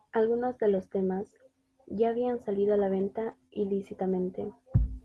Algunos de los temas, ya habían salido a la venta ilícitamente.